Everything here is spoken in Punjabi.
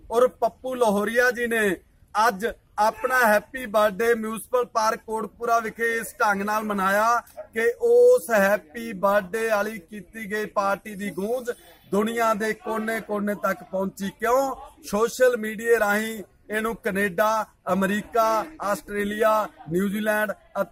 ਔਰ ਪੱਪੂ ਲੋਹਰੀਆ ਜੀ ਨੇ ਅੱਜ ਆਪਣਾ happy birthday municipal park Kotpura ਵਿਖੇ ਇਸ ਢੰਗ ਨਾਲ ਮਨਾਇਆ ਕਿ ਉਸ ਹੈਪੀ ਬਰਥਡੇ ਵਾਲੀ ਕੀਤੀ ਗਈ ਪਾਰਟੀ ਦੀ ਗੂੰਜ ਦੁਨੀਆ ਦੇ ਕੋਨੇ-ਕੋਨੇ ਤੱਕ ਪਹੁੰਚੀ ਕਿਉਂ ਸੋਸ਼ਲ ਮੀਡੀਆ ਰਾਹੀਂ ਇਹਨੂੰ ਕੈਨੇਡਾ ਅਮਰੀਕਾ ਆਸਟ੍ਰੇਲੀਆ ਨਿਊਜ਼ੀਲੈਂਡ